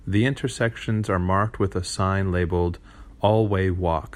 The intersections are marked with a sign labeled All Way Walk.